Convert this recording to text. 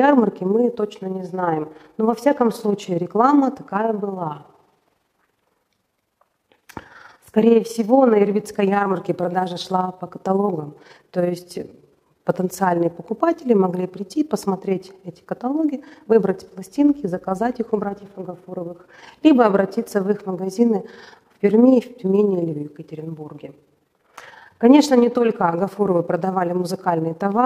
ярмарке, мы точно не знаем. Но во всяком случае реклама такая была. Скорее всего, на Ирбитской ярмарке продажа шла по каталогам. То есть потенциальные покупатели могли прийти, посмотреть эти каталоги, выбрать пластинки, заказать их у братьев Агафуровых, либо обратиться в их магазины в Перми, в Тюмени или в Екатеринбурге. Конечно, не только Агафуровы продавали музыкальные товары.